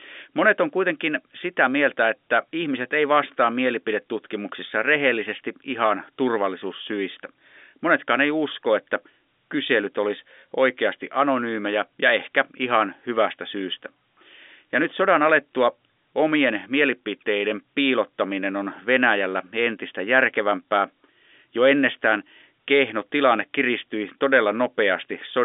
Monet on kuitenkin sitä mieltä, että ihmiset ei vastaa mielipidetutkimuksissa rehellisesti ihan turvallisuussyistä. Monetkaan ei usko, että kyselyt olisi oikeasti anonyymejä ja ehkä ihan hyvästä syystä. Ja nyt sodan alettua Omien mielipiteiden piilottaminen on Venäjällä entistä järkevämpää. Jo ennestään kehno tilanne kiristyi todella nopeasti